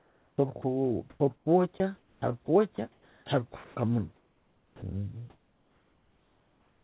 tokwokya, takwokya, talikuffuuka muuno.